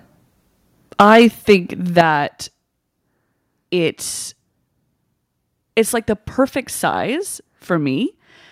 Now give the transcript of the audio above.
I think that it's it's like the perfect size for me